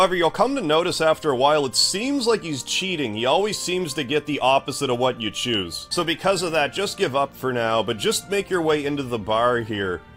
However, you'll come to notice after a while it seems like he's cheating, he always seems to get the opposite of what you choose. So because of that, just give up for now, but just make your way into the bar here,